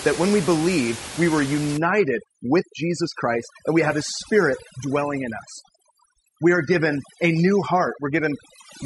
that when we believed, we were united with Jesus Christ and we have His Spirit dwelling in us. We are given a new heart, we're given